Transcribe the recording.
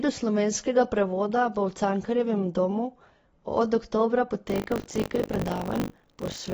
slovenskega prevoda bo v Cankarjevem domu od oktobra potekal cikel predavanj,